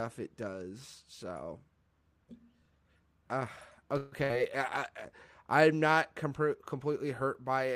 it does. So, uh, okay, I, I I'm not completely hurt by it